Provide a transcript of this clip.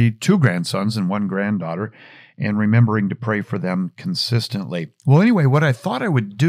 two grandsons and one granddaughter and remembering to pray for them consistently. Well, anyway, what I thought I would